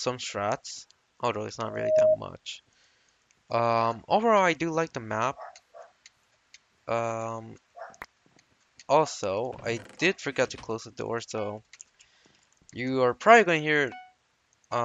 some strats, although it's not really that much. Um, overall, I do like the map. Um, also, I did forget to close the door, so you are probably going to hear